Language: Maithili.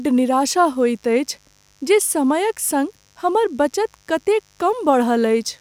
निराशा होइत अछि जे समयक संग हमर बचत कतेक कम बढ़ल अछि।